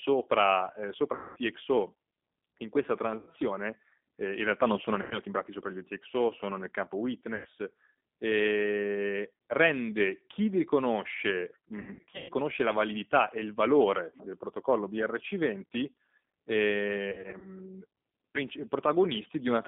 sopra, eh, sopra UTXO in questa transazione, eh, in realtà non sono nemmeno timbrati sopra gli UTXO, sono nel campo witness, rende chi riconosce, mh, mm, chi riconosce la validità e il valore del protocollo BRC20 ehm, princip- protagonisti di una